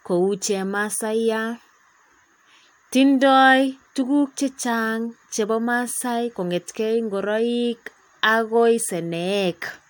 kou chemasaiyat, tindoi tukuk chechang chepo maasai kongetengee ingoroik akoi sonoek